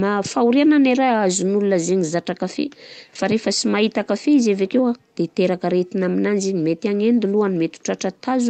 mah- fahoriagna ne raha azon'ny ôl zegny zatra kafe. Fa rehefa sy mahita kafe avekeo an de iteraka aretigna aminanjy igny, mety agnendy lohany, mety ho tratra tazo